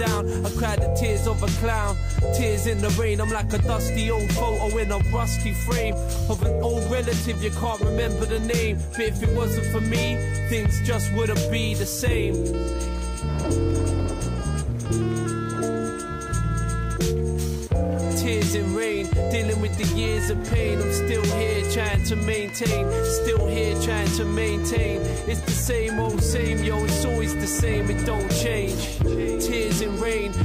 down? I cried the tears of a clown, tears in the rain. I'm like a dusty old photo in a rusty frame of an old relative you can't remember the name. But if it wasn't for me, things just wouldn't be the same. tears and rain, dealing with the years of pain. I'm still here trying to maintain, still here trying to maintain. It's the same old same, yo, it's always the same, it don't change. Tears and rain,